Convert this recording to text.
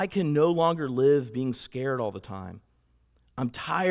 can no longer live being scared all the time. I'm tired